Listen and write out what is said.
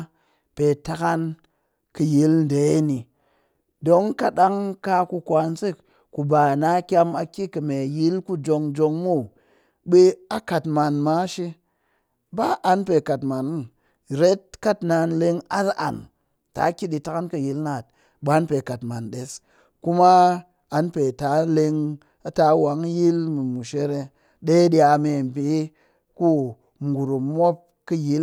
pe kɨ yil ɗe ni, don kadang ka ku kwan se ku ba na kyam a ki kɨ me yil ku jong jong muw ɓe a kat maan mashi ba an pe kat maan muw ret kat naan leng arr an taa ki ɗi takan kɨ yil naat ɓaa an pe kat maan ɗes. Kuma an pee ta leng a ta wang yil mɨ mushere ɗe di'a mebi ku ngurum mop kɨ yil